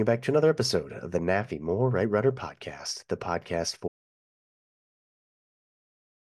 you back to another episode of the NAFI More Right Rudder Podcast, the podcast for And